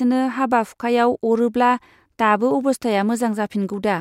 हाबा हुखायाव अरोब्ला दाबो अबस्थाया मोजां जाफिनगौदा.